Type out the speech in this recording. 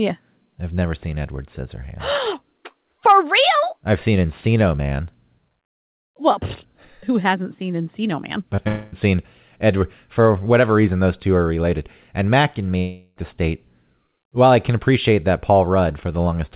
Yeah. I've never seen Edward Scissorhands. For real? I've seen Encino Man. Well, pfft, who hasn't seen Encino Man? But I seen Edward. For whatever reason, those two are related. And Mac and me, to state while I can appreciate that Paul Rudd, for the longest